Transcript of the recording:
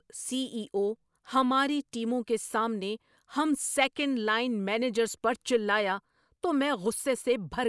سی E O ہماری ٹیموں کے سامنے ہم سیکنڈ لائن مینیجرز پر چلایا تو میں غصے سے بھر